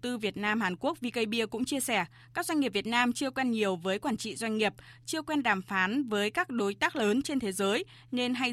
tư Việt Nam Hàn Quốc VKB cũng chia sẻ, các doanh nghiệp Việt Nam chưa quen nhiều với quản trị doanh nghiệp, chưa quen đàm phán với các đối tác lớn trên thế giới nên hay